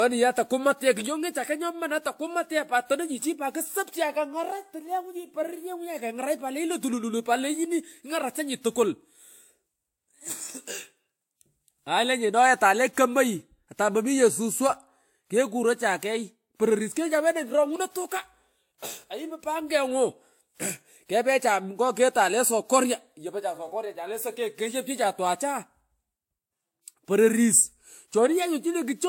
Nyoni yee ata kumat yee kyongecha kegh nyoroma atakumat yee pat tenonyi chii pat ksop chii akungarach tulyengu nyi pororyengu nyinyaye kangaroch pot lenyini lo tululululu pat onyini ngarakonyi tukul mzhuu hay enye naye tala kemoy atay mominye suswo kekurocha kegh pororis kilocha wena ronguno tuka mmhee ayipu pangengu mmhe kepecha nyu ngo ketay le sokorya yopocha sokorya chale soke keyepchicha twacha kumung peroris choni nyu chini